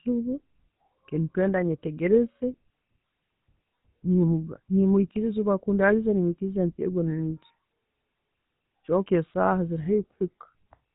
abihirwe, tindikwenda anyetegereze, nenyikirizibwa kundazibwa kyonka esaaha zirihaikwika,